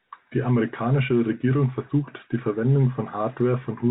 Die amerikanische Regierung versucht, die Verwendung von Hardware von